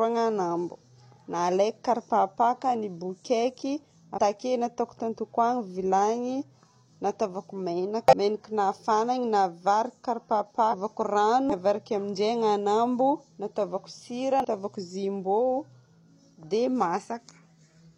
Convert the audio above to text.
agnanambo. Nalaiko karapapaka, ny bokaiky. take nataoko tan-tokoa ny vilagny, nantaovako megnaka, megnaka nafana igny navariko karapapaka nantaovako rano. navariko aminjay agnanambo, nantaovako sira, nantaovako jumbo dia masaka.